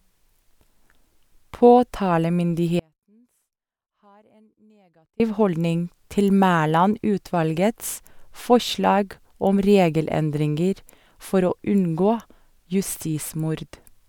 Påtalemyndigheten holdning til Mæland-utvalgets forslag om regelendringer for å unngå justismord.